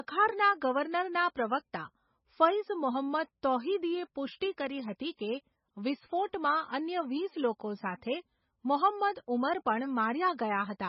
તખારના ગવર્નરના પ્રવક્તા ફૈઝ મોહંમદ તૌહિદીએ પુષ્ટિ કરી હતી કે વિસ્ફોટમાં અન્ય વીસ લોકો સાથે મોહંમદ ઉમર પણ માર્યા ગયા હતા.